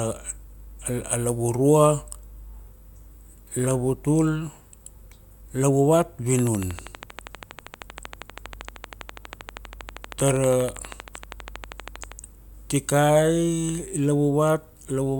ra lavurua, lavutul, lavuvat, vinun. Ta ra tikai lavuvat, lavuvat,